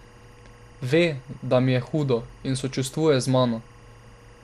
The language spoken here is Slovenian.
Ve, da mi je hudo, in sočustvuje z mano.